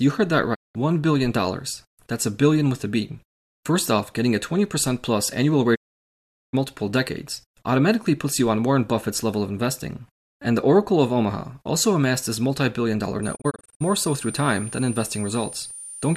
you heard that right, $1 billion. That's a billion with a B. First off, getting a 20% plus annual rate multiple decades automatically puts you on Warren Buffett's level of investing, and the Oracle of Omaha also amassed his multi billion dollar net worth more so through time than investing results. Don't